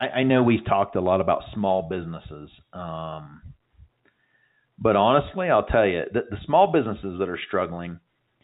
I, I know we've talked a lot about small businesses, um, but honestly, I'll tell you that the small businesses that are struggling,